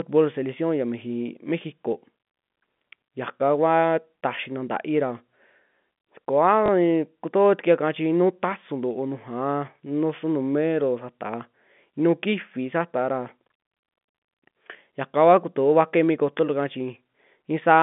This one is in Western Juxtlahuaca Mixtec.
futbol selección mexi méxico yaka kuaa taxina ntaai ra su koaa kutootukui kaa chi nuu tasuu loo tujua, nosoo numero sataa inuu kifii sataa ra yaka kua kutoo kuakai mi koto looka chi isaa